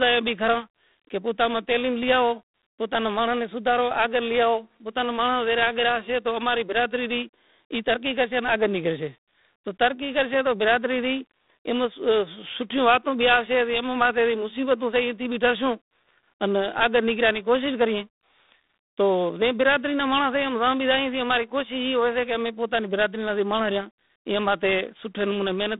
ھمجایئو بھی کرا کہ پوتا نا تعلیم لی آوں پوتا نے ماڑں نے سدھارو آگل لے آؤ تو پوتا نا ماڑن تے آگے آوشی تو امارای برادری تھی ترقی کرشے ان آگڑ نکل شے۔ تو ترقی کرشے تو برادری رہی شوٹھیوں ھتو بھی آوشے تو ایما مادے مصیبتوں سے بھی ڈرشوں۔ ان آگڑ نگلا نی کوشش کریئے۔ توں ایم برادری نا ماڑس ھے ہم جاں بھی جایئے ای ہماری کوشش ای ھووے سے کہ امے پوتانی برادری نا تی مڑاں رہیا ای ماٹے سوٹھے نو مونے محنت